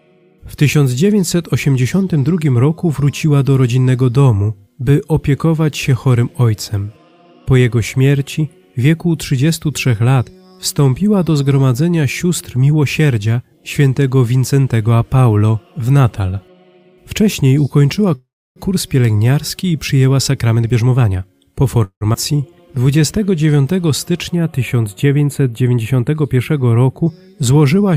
W 1982 roku wróciła do rodzinnego domu, by opiekować się chorym ojcem. Po jego śmierci, w wieku 33 lat, wstąpiła do zgromadzenia sióstr miłosierdzia świętego Wincentego a Paulo w Natal. Wcześniej ukończyła kurs pielęgniarski i przyjęła sakrament bierzmowania. Po formacji 29 stycznia 1991 roku złożyła